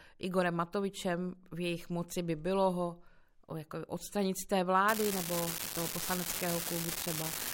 Igorem Matovičem. V jejich moci by bylo ho jako odstranit z té vlády nebo toho poslaneckého klubu třeba,